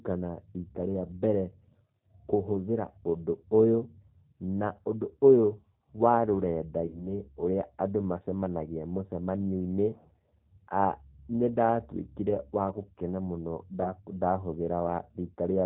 rita rĩa mbere kũhũthĩra ũndũ ũyũ, na ũndũ ũyũ wa rũrenda-inĩ ũrĩa andũ macemanagia mũcemanio-inĩ, nĩ ndatuĩkire wa gũkena mũno ndahũthĩra rita rĩa